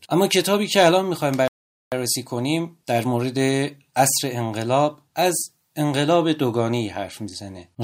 اما کتابی که الان میخوایم بررسی کنیم در مورد عصر انقلاب از انقلاب دوگانی حرف میزنه